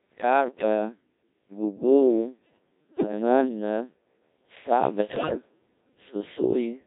carpe, gogo, banane, sabatra, soisoy,